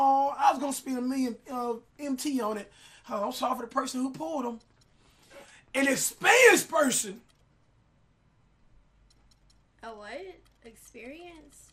Oh, I was going to spend a million uh, MT on it. Oh, I'm sorry for the person who pulled them. An experienced person. A what? Experienced?